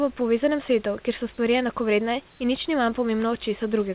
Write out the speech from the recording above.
v povezanem svetu, kjer so stvari enakovredne in nič ni manj pomembno od česa drugega.